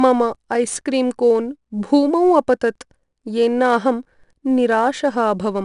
मम ice cream cone भूमौ अपतत् येनाहं निराशः अभवम्।